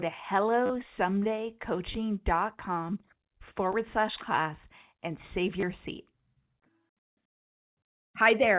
to hellosomedaycoaching.com forward slash class and save your seat. Hi there.